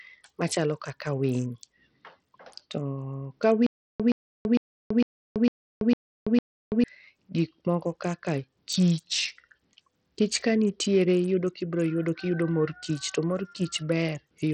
machalo kaka winy. To ka winy Gik moko kaka kich, kich kanitiere iyudo kibroyudo kiyudo mor kich. To mor kich ber e